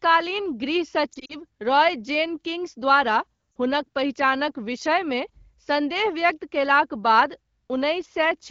तत्कालीन गृह सचिव रॉय जेनकिङ्स द्वारा, हुनक पहिचानक विषयमे, सन्देह व्यक्त कयलाक बाद, उन्नैस सए